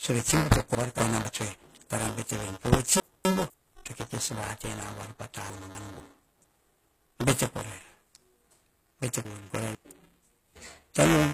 tsibo tokwana buar kah tsoe kara bete veni. Pove tsibo tokes vate na buar patanubunubu bete koh rai. Taim nor